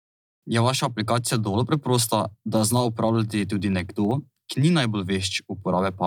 Je vaša aplikacija dovolj preprosta, da jo zna uporabljati tudi nekdo, ki ni najbolj vešč uporabe